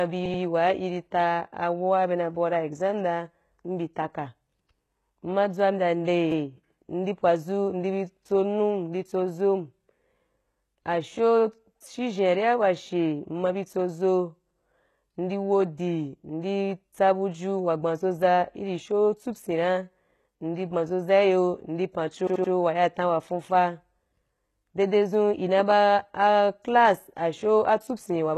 bi wa i ri ta abu wa be na bau dam exa. Da mbi taka mma dzua mbya nde ndi pwadzu ndi bi tso anum ndi tso zom ashow zhenzhen wa ri wa ba ashe mma bí tso zoo ndi wodi ndi tsa buju wa gbaa zoza í ri asho tsupyií na ndí gba zoza i yo ndi paa cho wa ya i tan wa fuufa dede zun i na ba ah ah cass asho atsupyii wa